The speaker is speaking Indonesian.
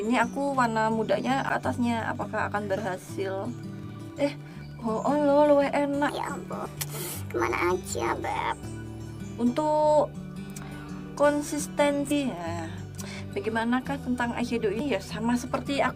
ini aku warna mudanya ke atasnya apakah akan berhasil eh oh, oh lo enak ya ampun kemana aja beb untuk konsistensi ya bagaimanakah tentang eyeshadow ini ya sama seperti aku